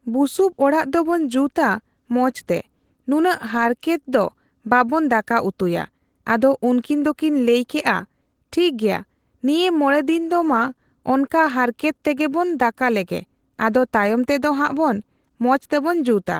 ᱵᱩᱥᱩᱵ ᱚᱲᱟᱜ ᱫᱚᱵᱚᱱ ᱡᱩᱛᱟ ᱢᱚᱸᱡᱽᱛᱮ ᱱᱩᱱᱟᱹᱝ ᱦᱟᱨᱠᱮᱛᱫᱚ ᱵᱟᱵᱚᱱ ᱫᱟᱠᱟ ᱩᱛᱩᱭᱟ,᱾ ᱟᱫᱚ ᱩᱱᱠᱤᱱ ᱫᱚᱠᱤᱱ ᱞᱟᱹᱭ ᱠᱮᱫᱼᱟ ᱴᱷᱤᱠ ᱜᱮᱭᱟ ᱱᱤᱭᱟᱹ ᱢᱚᱬᱮ ᱫᱤᱱ ᱫᱚ ᱢᱟ ᱚᱝᱠᱟ ᱦᱟᱨᱠᱮᱛ ᱛᱮᱜᱮᱵᱚᱱ ᱫᱟᱠᱟ ᱞᱮᱜᱮ ᱟᱫᱚ ᱛᱟᱭᱚᱢ ᱛᱮᱫᱚ ᱦᱟᱸᱜ ᱵᱚᱱ ᱢᱚᱸᱡᱽ ᱛᱮᱵᱚᱱ ᱡᱩᱛᱟ